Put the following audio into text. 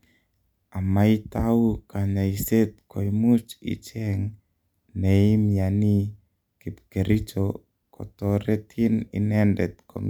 Amaitau kanyaiset koimuch icheng neimnyani kipkericho kotoretin inendet